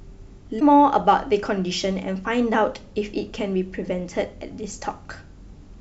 more about the condition and find out if it can be prevented at this talk